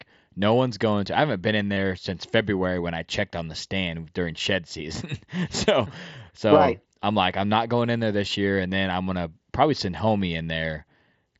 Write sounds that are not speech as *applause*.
no one's going to. I haven't been in there since February when I checked on the stand during shed season. *laughs* so, so right. I'm like, I'm not going in there this year. And then I'm gonna probably send homie in there